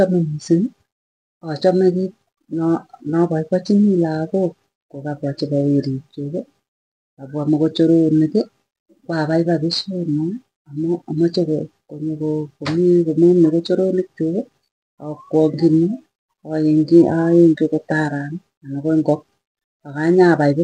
missiing'ii achame noo nopaipachinii lakook, kokapwa chepo werik chuukii kapwa mogochokoronikii koapaipai pesyonoe. Amuu amache koo komii mogochogoronik chuuki akwangchinii aengchi aenchi angot araan anan ko inok akonyapai